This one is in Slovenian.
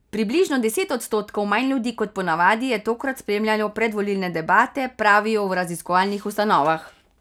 Približno deset odstotkov manj ljudi kot po navadi je tokrat spremljalo predvolilne debate, pravijo v raziskovalnih ustanovah.